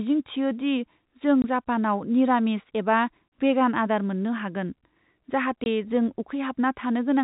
मिजिं थियो दि जों जापानाव निरामिस एबा भेगान आदार मोननो हागोन, जाहाथे जों उखैहाबना थानो गोनां